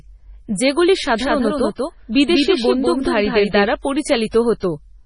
যেগুলি সাধারণত বিদেশী বন্দুকধারীদের দ্বারা পরিচালিত হত।